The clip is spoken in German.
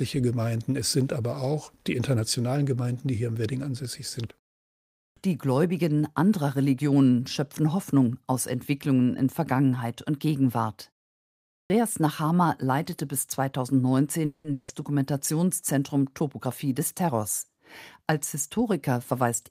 Gemeinden. Es sind aber auch die internationalen Gemeinden, die hier im Wedding ansässig sind. die Gläubigen anderer Religionen schöpfen Hoffnung aus Entwicklungen in Vergangenheit und Gegenwart. Andreas Nachama leitete bis 2019 Dokumentationszentrum Topographie des Terrors. Als Historiker verweist